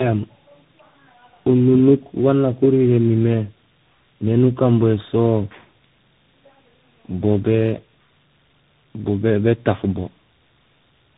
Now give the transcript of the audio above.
Ēém ununuk wa nak urirénimé néén nak ukambo ésoho bo bé-bétaaf bo